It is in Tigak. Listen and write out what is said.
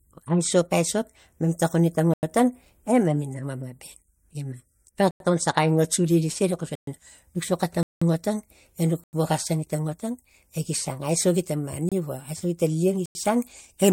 aisok aisok mem tokoni tang tang emem inang mema benk vexa tokon sakai ot suri rik siakrik xus ina muk suxa tang otang enuk vokasa hgi tang otang egi sang aisoki tang mani vo aisoki tang liang gi sang e